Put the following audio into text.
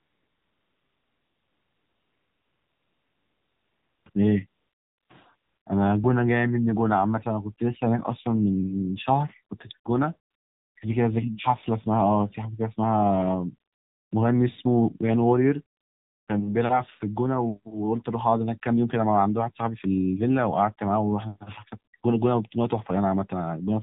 ايه انا جونه جايه مني جونه عامه انا كنت لسه هناك اصلا من شهر كنت في الجونه كان في كده زي حفله اسمها اه في حفله كده اسمها مغني اسمه ويان وورير كان بيلعب في الجونه و- وقلت اروح اقعد هناك كام يوم كده مع عند واحد صاحبي في الفيلا وقعدت معاه ورحنا حفله الجونه الجونه الجونه تحفه يعني عامه الجونه